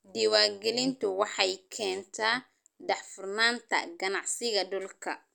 Diiwaangelintu waxay keentaa daahfurnaanta ganacsiga dhulka.